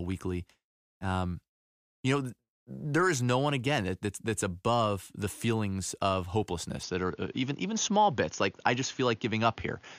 weekly. Um, you know, there is no one again that, that's that's above the feelings of hopelessness that are uh, even even small bits like I just feel like giving up here.